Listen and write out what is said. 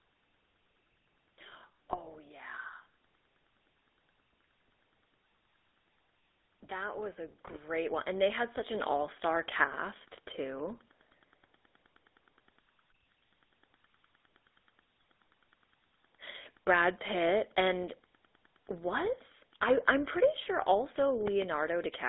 Oh yeah. That was a great one. And they had such an all-star cast too. Brad Pitt and was I I'm pretty sure also Leonardo